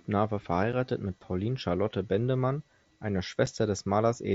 Hübner war verheiratet mit Pauline Charlotte Bendemann, einer Schwester des Malers